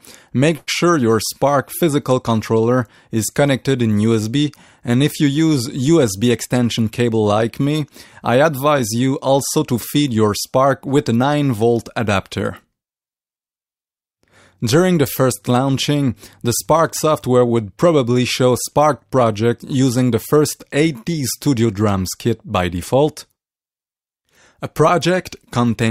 make sure your Spark physical controller is connected in USB and if you use USB extension cable like me, I advise you also to feed your Spark with a 9V adapter. During the first launching, the Spark software would probably show Spark project using the first 80s Studio Drums kit by default, a project contains